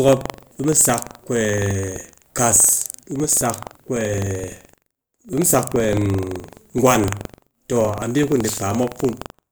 mop, di mu sak kas, ɗi mu sak di mu sak gwan, a bii ku ɗi paa mop,